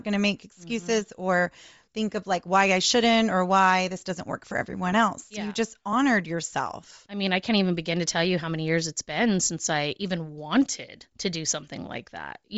going to make mm-hmm. excuses mm-hmm. or think of like why I shouldn't or why this doesn't work for everyone else. Yeah. You just honored yourself. I mean, I can't even begin to tell you how many years it's been since I even wanted to do something like that. You